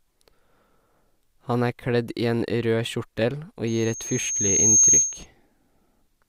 Han er kledd i en rød kjortel og gir et fyrstelig inntrykk.